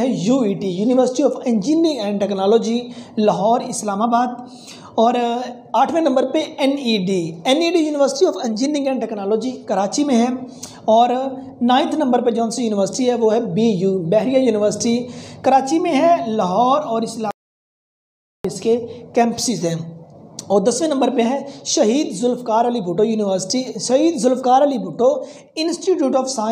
है UET university of engineering and technology Lahore Islamabad और आठवें नंबर पे N E D N E D university of engineering and technology Karachi में है और नाइन्थ नंबर पे जौन सी यूनिवर्सिटी है वो है B U Bahria university Karachi में है लाहौर और इस्लामाबाद पे इसके कैंपसिस हैं और दसवें नंबर पे है शहीद Zulfikar Ali Bhutto university Shaheed Zulfikar Ali Bhutto institute of science